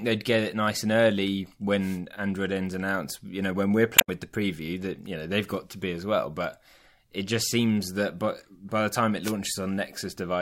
they'd get it nice and early when android N's announced you know when we're playing with the preview that you know they've got to be as well but it just seems that by, by the time it launches on Nexus